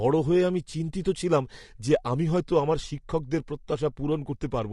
বড় হয়ে আমি চিন্তিত ছিলাম যে, আমি হয়তো আমার শিক্ষকদের প্রত্যাশা পূরণ করতে পারব